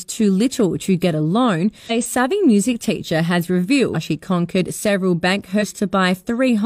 too little to get a loan. a savvy music teacher has revealed she conquered several bank hurdles to buy three